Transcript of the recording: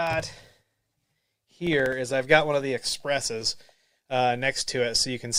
got here is I've got one of the Expresses uh, next to it, so you can